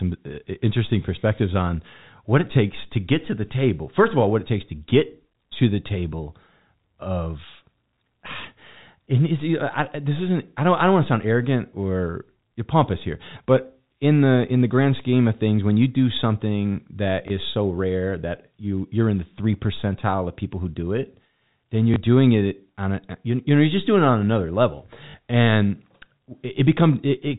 some uh, interesting perspectives on what it takes to get to the table first of all what it takes to get to the table of and it's, I, this isn't I don't I don't want to sound arrogant or pompous here, but in the in the grand scheme of things, when you do something that is so rare that you you're in the three percentile of people who do it, then you're doing it on a you, you know you're just doing it on another level, and it, it become it, it